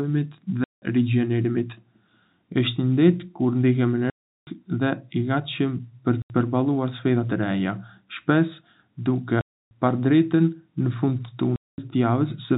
rinovimit dhe rigjenerimit. Është një ditë kur ndihem energjik dhe i gatshëm për përballuar sfida të reja, shpesh duke parë dritën në fund të tunelit të javës së